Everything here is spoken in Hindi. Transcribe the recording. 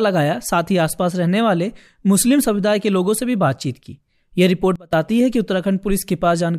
लगाया साथ ही आसपास रहने वाले मुस्लिम समुदाय के लोगों से भी बातचीत की यह रिपोर्ट बताती है कि उत्तराखंड पुलिस के पास जानकारी